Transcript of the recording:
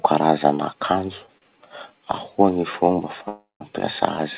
karazan'ankanjo? Ahoa gny fomba fampiasà azy